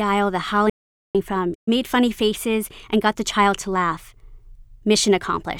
aisle the howling from, made funny faces, and got the child to laugh. Mission accomplished.